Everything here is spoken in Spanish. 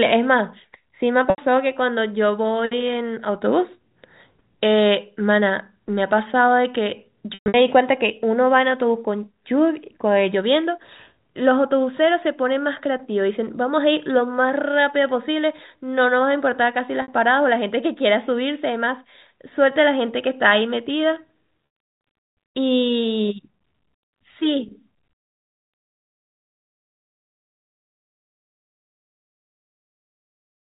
Es más, sí me ha pasado que cuando yo voy en autobús, eh, mana, me ha pasado de que yo me di cuenta que uno va en autobús con lluv- con, eh, lloviendo, los autobuseros se ponen más creativos, dicen, vamos a ir lo más rápido posible, no nos va a importar casi las paradas o la gente que quiera subirse, además, suerte a la gente que está ahí metida. Y sí.